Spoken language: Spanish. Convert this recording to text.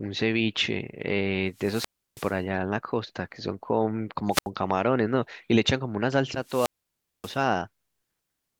Un ceviche eh, allá en la costa, que son con, como camarones, ¿no? Y le echan como una salsa rosada.